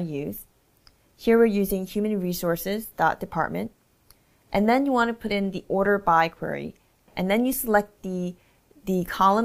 to use. Here we're using human resources.department. And then you want to put in the order by query. And then you select the, the column